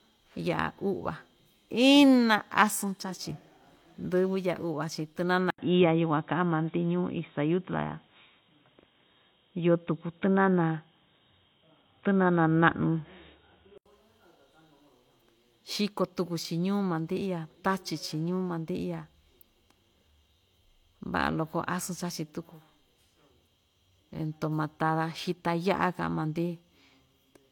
yaꞌa uꞌva ina asɨn chachi ndɨvɨ yaꞌa uꞌva chiꞌin tɨnana iya yukuan kaꞌan maa‑ndi ñuu ixtayutla ya iyo tuku tɨnana, tɨnana naꞌa‑nu, xiko tuku‑chi ñuu maa‑ndi iya tachi‑chi ñuu maa‑ndi iya vaꞌa loko asɨn chachi tuku entomatada xita yaꞌa kaꞌan maa‑ndi.